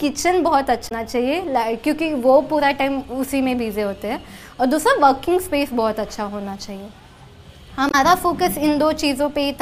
kitchen बहुत अच्छा होना चाहिए क्योंकि वो पूरा टाइम उसी में बिजी होते हैं और दूसरा वर्किंग स्पेस बहुत अच्छा होना चाहिए हमारा फोकस इन दो चीज़ों पे ही